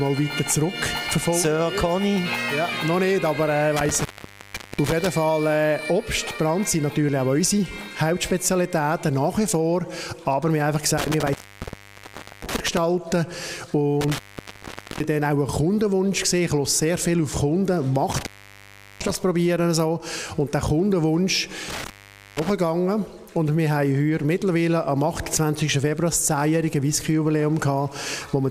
mal weiter zurückverfolgen. Sir Conny? Ja, noch nicht, aber äh, Fall äh, Obst, Brand sind natürlich auch unsere Hauptspezialitäten nach wie vor, aber wir haben einfach gesagt, gestalten und dann auch ein Kundenwunsch gewesen. Ich höre sehr viel auf Kunden, mach das probieren so und der Kundenwunsch, nachgegangen und wir haben heute mittlerweile am 28. Februar das 10-jährige Whisky-Jubiläum gehabt, wo wir